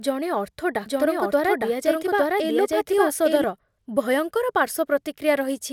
ଜଣେ ଅର୍ଥୋ ଡାକ୍ତରଙ୍କ ଦ୍ୱାରା ଦିଆଯାଇଥିବା ଏଲୋପାଥି ଔଷଧର ଭୟଙ୍କର ପାର୍ଶ୍ୱ ପ୍ରତିକ୍ରିୟା ରହିଛି।